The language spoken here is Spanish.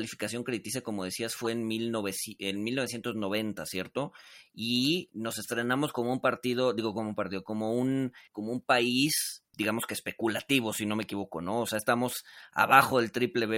calificación crediticia, como decías, fue en, 19, en 1990, ¿cierto? Y nos estrenamos como un partido, digo como un partido, como un, como un país, digamos que especulativo, si no me equivoco, ¿no? O sea, estamos abajo del triple B